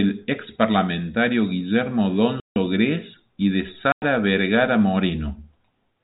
del ex parlamentario Guillermo Donoso Grez y de Sara Vergara Moreno.